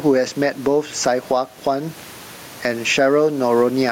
who has met both Sai Hua Kuan and Cheryl Noronha